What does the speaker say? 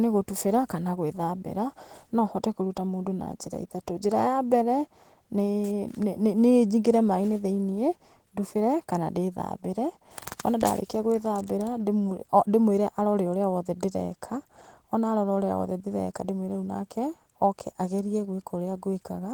nĩ gũtubĩra kana gwĩthambĩra, nohote kũruta mũndũ na njĩra ithatũ, njĩra ya mbere nĩ nĩ nĩnyingĩre maĩ-inĩ thĩiniĩ ndubĩre kana ndĩthambĩre, ona ndarĩkia gwĩthambĩra ndĩmwĩre arore ũrĩa wothe ndĩreka, ona arora ũrĩa wothe ndĩreka ndĩmwĩre rĩu nake oke agerie gwĩka ũrĩa ngwĩkaga,